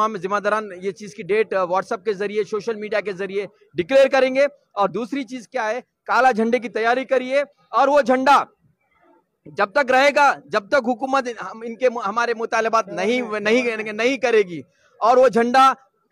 तमाम जिम्मेदारान ये चीज़ की डेट व्हाट्सअप के ज़रिए सोशल मीडिया के ज़रिए डिक्लेयर करेंगे और दूसरी चीज़ क्या है काला झंडे की तैयारी करिए और वो झंडा जब तक रहेगा जब तक हुकूमत हम इनके हमारे मुतालबात नहीं नहीं नहीं करेगी और वो झंडा